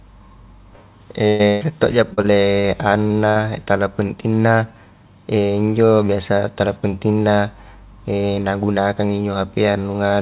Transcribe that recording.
rie toja pole anunna tala pentingna injo biasa tala pentingna nagunakangi injo hp a nu nganu